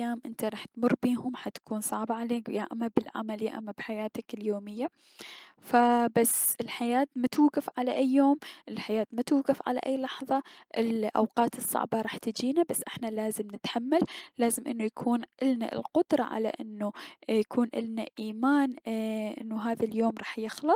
ختمر بيهم حتكون صعبة عليك يا اما بالعمل يا اما بحياتك اليومية، ف بس الحياة متوكف على اي يوم، الحياة متوكف على اي لحظة، الأوقات الصعبة راح تجينا بس احنا لازم نتحمل، لازم يكون النا القدرة على انو يكون النا ايمان انو ايي- هذا اليوم راح يخلص